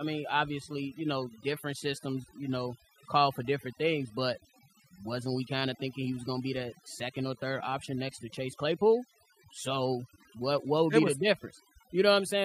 I mean, obviously, you know, different systems, you know, call for different things, but wasn't we kind of thinking he was going to be that second or third option next to Chase Claypool? So, what what would it be was- the difference? You know what I'm saying?